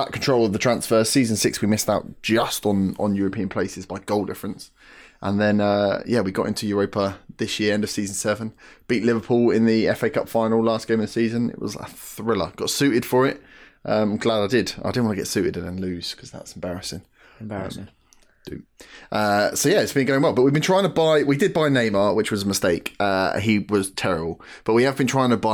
back control of the transfer. Season six, we missed out just on on European places by goal difference. And then, uh, yeah, we got into Europa this year, end of season seven. Beat Liverpool in the FA Cup final, last game of the season. It was a thriller. Got suited for it. I'm um, glad I did. I didn't want to get suited and then lose because that's embarrassing. Embarrassing. Um, Doom. Uh, so yeah, it's been going well, but we've been trying to buy. We did buy Neymar, which was a mistake. Uh, he was terrible, but we have been trying to buy